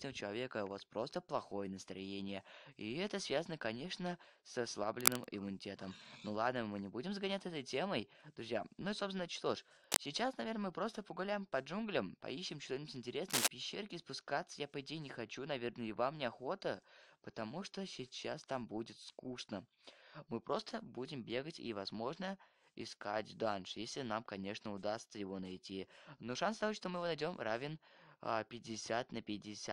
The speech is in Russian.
человека. У вас просто плохое настроение. И это связано, конечно, с ослабленным иммунитетом. Ну ладно, мы не будем сгонять этой темой. Друзья, ну и, собственно, что ж, Сейчас, наверное, мы просто погуляем по джунглям, поищем что-нибудь интересное, пещерки спускаться я, по идее, не хочу, наверное, и вам неохота, потому что сейчас там будет скучно. Мы просто будем бегать и, возможно, искать данж, если нам, конечно, удастся его найти. Но шанс того, что мы его найдем, равен а, 50 на 50.